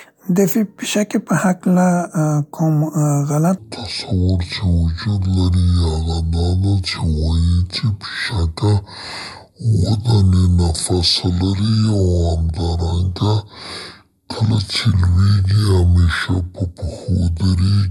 د ف - پیشکې په هکله ا کوم غلط تصور چې وجود لري هغه دا ده چې وايي څې پیشکه اوه دانې نفسه لري او همدارنګه کله څې لویګي، همیشه په پښو درېګي